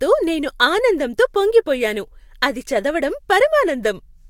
నేను ఆనందంతో పొంగిపోయాను. అది చదవడం పరమానందం.